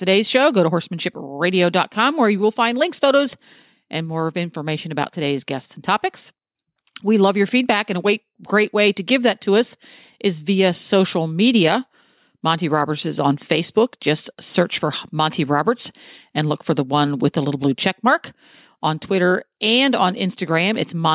today's show, go to horsemanshipradio.com where you will find links, photos, and more information about today's guests and topics. We love your feedback, and a way, great way to give that to us is via social media. Monty Roberts is on Facebook. Just search for Monty Roberts and look for the one with the little blue check mark. On Twitter and on Instagram, it's